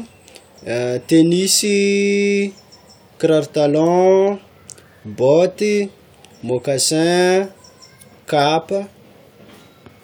tenisy, kiraro talon, baoty, mocassin, kapa.